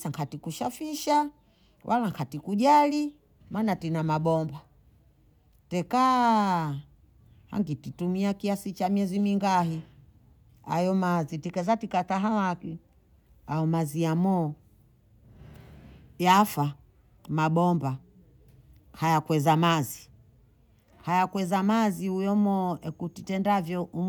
kati kushafisha. Wala kati kujali. Mana tina mabomba. Tekaaaa hangi titumia kiasi cha amyezi mingahi. Ayo mazi. Tikezati kata hawaki. Ayo mazi yamo yafa mabomba. Haya kweza mazi. Haya kweza mazi uyomo ekutitenda vyo umuka